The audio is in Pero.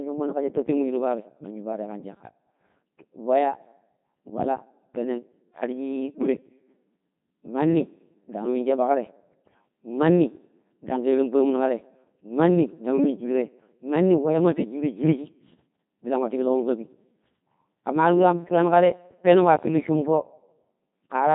shonboni ƙe sha to mu yiru paroi man yu paroi ƙan shəƙƙa, waya wala peneg hadi shii ɓuree, manni ndang yun shaɓa ƙa te, manni ndang ƙeron pamun ƙa te, manni ndang yun jirii tai, manni wayema ta jiru-jirji watttu pilƙon ƙa te ƙe mata yun shuraan ƙa te peno wa pillu shin foo, ƙe